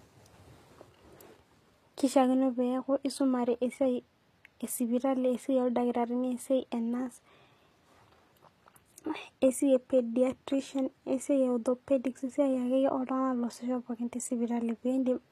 keishiakino pee eaku isumare esiai esipitali esiai oo dakitarini esiai ee nurse esiai ee pediatrician esiai ee othopedic esiai akeyie oo tung'anak oasisho pookin te sipitali pee idim